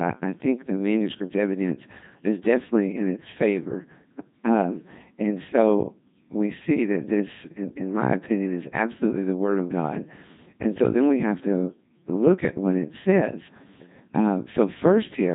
it, I think the manuscript evidence is definitely in its favor. Um, and so we see that this, in, in my opinion, is absolutely the Word of God. And so then we have to look at what it says. Uh, so, first here,